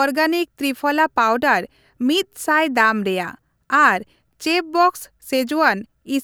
organic Triphala powder ᱢᱤᱫ ᱥᱟᱭ ᱫᱟᱢ ᱨᱮᱭᱟᱜ ᱟᱨ ᱪᱮᱯᱷᱵᱚᱥᱥ ᱥᱠᱮᱡᱣᱟᱱ